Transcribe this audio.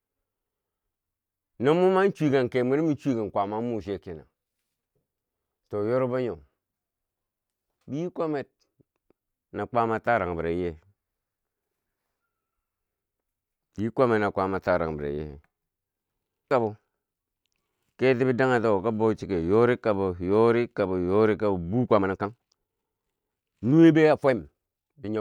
no mu man chuwe kan ke mwe ri mu chuwe kan kwaama muce kenan to yorbo nyo biyi kwamer na kwaama tarang binen ye biyi kwamer na kwaame tarang binen ye. Yori kabo, ketibe dangha kowo ka bou chike yori kaba, yori kabo, yori kabo, bukwaama nin kang, nuwe be a fwem bi nyom